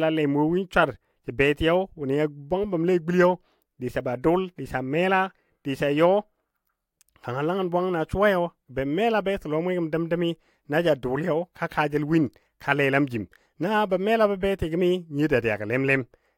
a lem wo win swar sa betiyo wʊnɨ bwang bəmle a guli disɔ ba dʊl disa mela disa yɔ kanga nangan bwanganɔ suwai gə mela betəlɔ mui gəm dəm dəmi naja dʊli ka kaajəl a lela jim. Na na melabɔ beti gəmi nyiyo dadiya lem- lem